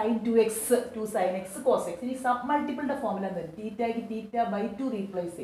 sign two x two sine x cos x ഇനി sub മൾട്ടിപ്പിളിന്റെ formula എന്താ ടീറ്റയ്ക്ക് ടീറ്റ ബൈ ടു റീപ്ലേസ്